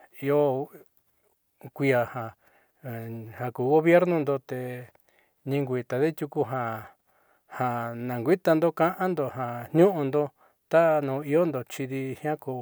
ihó jan, jan akuu gobierno ndoté ninguita ndechuku ján, jan navitandukando jan niundo táno niundo xhidi jaku